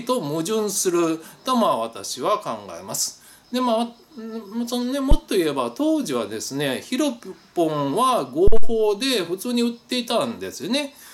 りと矛盾するとまあ私は考えます。でまあそのね、もっと言えば当時はですねヒロポンは合法で普通に売っていたんですよね。